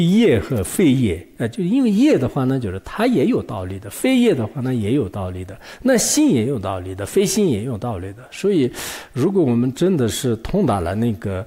业和非业，啊，就因为业的话呢，就是它也有道理的；非业的话呢，也有道理的；那心也有道理的，非心也有道理的。所以，如果我们真的是通达了那个